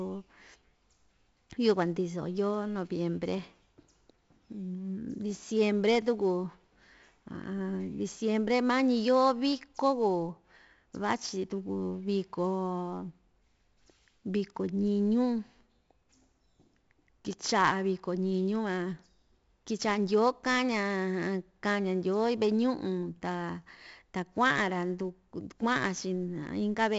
yukuan ndiso yoo noviembre diciembre tuku diciembre mañi yoo viko kuu vachi tuku viko viko ñiñu kicha'a viko ñiñu van kicha'a ndyoo kaña kaña ndyoo ve'e ñu'un ta ta kua'an‑ra kua'an‑chi inka ve'e